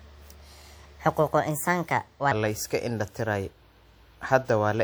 Xuquuqul insaanka waa la iska indhatiray. Hadda waa